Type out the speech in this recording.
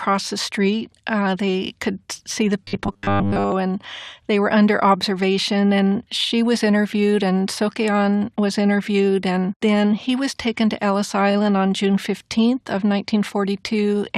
across the street. Uh, they could see the people come and go, and they were under observation. And she was interviewed, and Sokei-an was interviewed, and then he was taken to Ellis Island on June 15th of 1942,